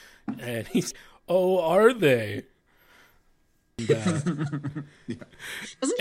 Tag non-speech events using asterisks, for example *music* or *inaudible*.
And *laughs* he's Oh, are they? uh, *laughs* yeah. doesn't